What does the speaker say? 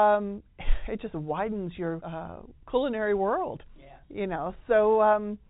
um, it just widens your uh, culinary world. Yes. You know, so um,